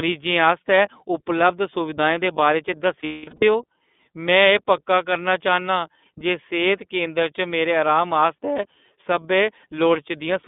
मरीजें आस्तै उपलब्ध सुविधाएं दे बारे च दस्सी सकदे ओ? में एह् पक्का करना चाह्न्नां जे सेह्त केंदरै च मेरे अराम आस्तै सब्भै लोड़चदियां